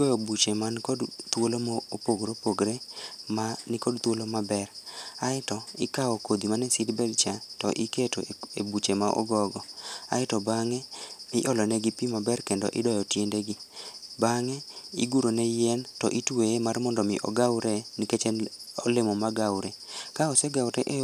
igoyo buche man kod thuolo mopogoreopogore man kod thuolo maber aeto ikao kodhi mantie eseedbed cha to iketo e buche ma ogo go aeto bang'e iolonegi pii maber kendo idoyo tiendegi bang'e iguronegi yien to itweye mar mondo gigawre nikech en olemo ma gawre, ka osegaore e